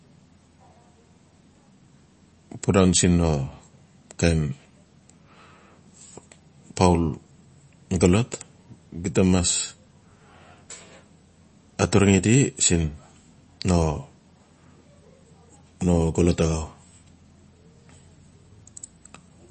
pudaun siin no kain poul xolot. gita mas aturungi di siin no-no oxot axau.